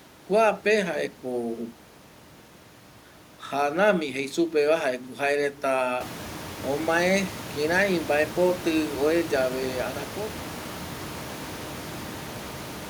kuape jaeko hanami jei supe retava ko jae reta omae kirei mbaepoti ue yave ara poti pe tetarareta